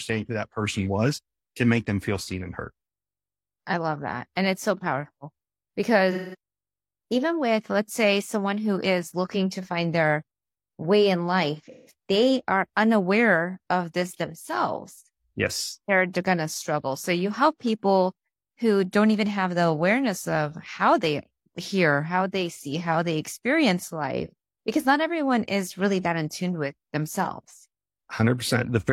understanding who that person was to make them feel seen and heard. I love that. And it's so powerful because even with, let's say, someone who is looking to find their way in life, if they are unaware of this themselves, yes, they're, going to struggle. So you help people who don't even have the awareness of how they hear, how they see, how they experience life, because not everyone is really that in tune with themselves. 100%. The very